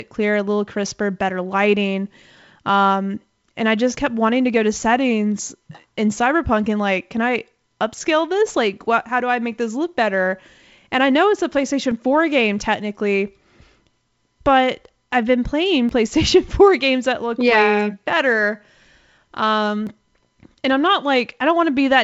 clearer, a little crisper, better lighting. Um, and I just kept wanting to go to settings in Cyberpunk and like, can I upscale this? Like, what? How do I make this look better? And I know it's a PlayStation 4 game technically, but I've been playing PlayStation 4 games that look yeah. way better. Um, and I'm not like I don't want to be that